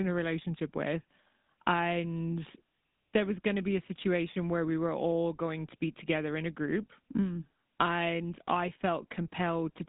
in a relationship with. And there was going to be a situation where we were all going to be together in a group. Mm. And I felt compelled to